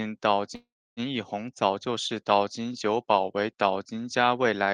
亲岛津义弘早就视岛津久保为岛津家未来